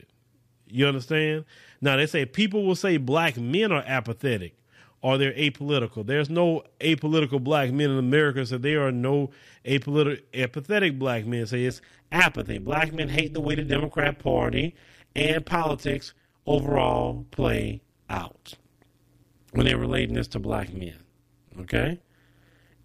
You understand? Now they say people will say black men are apathetic or they're apolitical. There's no apolitical black men in America, so there are no apolitical apathetic black men. Say so it's apathy. Black men hate the way the Democrat Party and politics overall play out when they're relating this to black men. Okay?